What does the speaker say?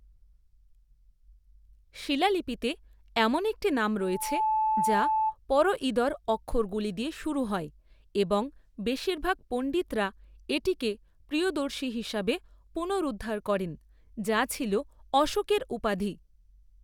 শিলালিপিতে এমন একটি নাম রয়েছে যা পরঈদর অক্ষরগুলি দিয়ে শুরু হয় এবং বেশিরভাগ পণ্ডিতরা এটিকে প্রিয়দর্শী হিসাবে পুনরুদ্ধার করেন, যা ছিল অশোকের উপাধি।